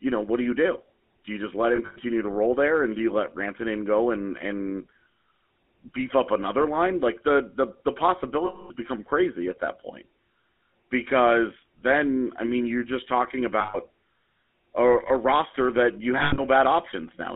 you know what do you do? Do you just let him continue to roll there, and do you let Rantanen go and and beef up another line, like the the the possibilities become crazy at that point. Because then, I mean, you're just talking about a, a roster that you have no bad options now.